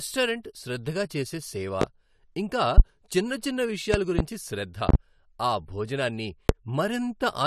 restaurant శ్రద్ధగా చేసే సేవ, ఇంకా చిన్న చిన్న విషయాల గురించి శ్రద్ధ, ఆ భోజనాన్ని మరింత